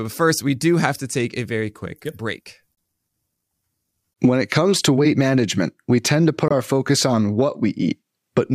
but first we do have to take a very quick yep. break. When it comes to weight management, we tend to put our focus on what we eat, but